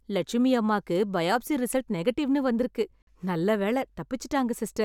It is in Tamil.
லட்சுமியம்மாக்கு பயாப்ஸி ரிசல்ட் நெகட்டிவ்னு வந்துருக்கு... நல்லவேளை தப்பிச்சுட்டாங்க சிஸ்டர்.